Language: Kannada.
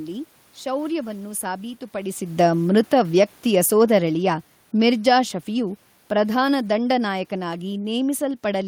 ಶೌರ್ಯವನ್ನು ಸಾಬೀತುಪಡಿಸಿದ್ದ ಮೃತ ವ್ಯಕ್ತಿಯ ಸೋದರಳಿಯ ಮಿರ್ಜಾ ಶಫಿಯು ಪ್ರಧಾನ ದಂಡನಾಯಕನಾಗಿ ನೇಮಿಸಲ್ಪಡಲಿಲ್ಲ.